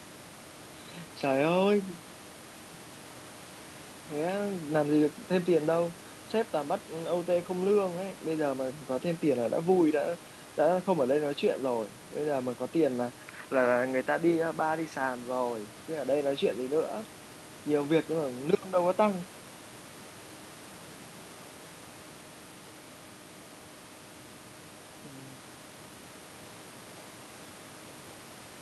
trời ơi thế làm gì được thêm tiền đâu sếp toàn bắt OT không lương ấy bây giờ mà có thêm tiền là đã vui đã đã không ở đây nói chuyện rồi bây giờ mà có tiền là là người ta đi bar đi sàn rồi chứ ở đây nói chuyện gì nữa nhiều việc nhưng mà lương đâu có tăng Ừ,